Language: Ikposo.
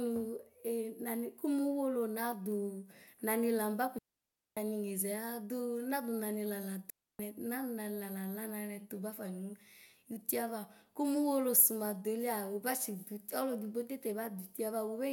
nani kumuwɔlɔ nadu nanila bakutu naninyɛzɛ adu, nadu nanila ladɛ nanɛ, nadunanilalɛ nanɛtu bafe ntiaava. kumuwɔlɔsu nadulihaa tsutsidutiɛa… slɔdziɖɔ tete badutiɛava